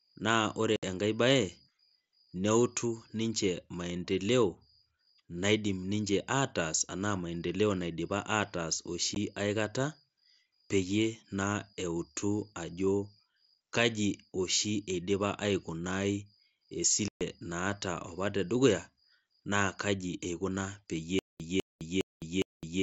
Naa ore enkai bae, neutu ninche maindeleo, naidim ninche ataas, anaa maindeleo naidipa ataas oshi aikata, peyie naa eutu ajo kaji oshi eidip aikunaai esile oshi naidipaawaita opa te dukuya, naa kaji eikuna peyie Neaku